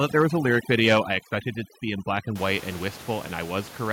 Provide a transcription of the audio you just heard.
that there was a lyric video, I expected it to be in black and white and wistful, and I was correct.